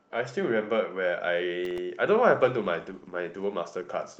I still remembered where I I don't know what happen to my dual my dual master cards